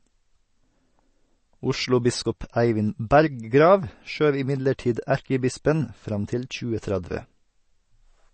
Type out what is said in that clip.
Oslobiskop Eivind Berggrav skjøv imidlertid erkebispen fram til 2030.